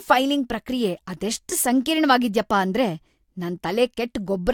filing ಪ್ರಕ್ರಿಯೆ ಅದೆಷ್ಟ್ ಸಂಕೀರ್ಣವಾಗಿದ್ಯಪ್ಪ ‌ಅಂದ್ರೆ ನನ್ ತಲೆ ಕೆಟ್ಟ್‌ ಗೊಬ್ರ